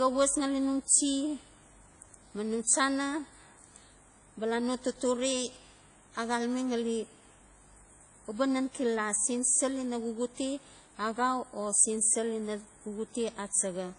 xa was ngali mum chi ma num chana bala no totore a xalame ngali nan xilala sen sel ina xuxute axau o sen sel ina xuxute a chaxa.